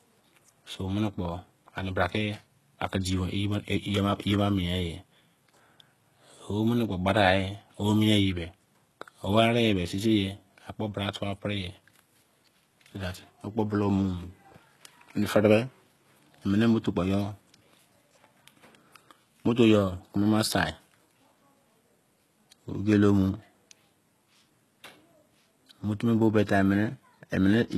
emene fepo ye ke di yo bo mien eh. ari. seisei bra ka fina opiri ye mo fo, yoi.